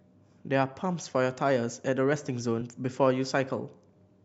there are pumps for your tyres at the resting zone before you cycle